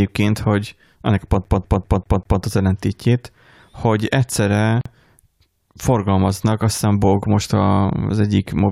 egyébként, hogy ennek pont az ellentétjét, hogy egyszerre forgalmaznak, azt hiszem Bog most az egyik